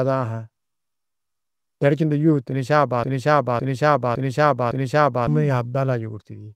ha terčundu yûhutu ni šaaba-ã Numi-ĩ adala yûgurtidi.